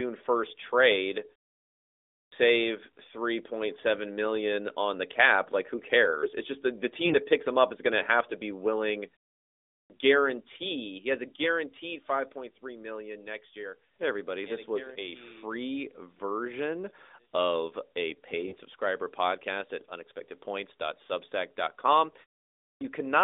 1st trade, you save 3.7 million on the cap. Like who cares? It's just the, the team that picks him up is going to have to be willing guarantee he has a guaranteed 5.3 million next year hey everybody this a was free version of a paid subscriber podcast at unexpectedpoints.substack.com you cannot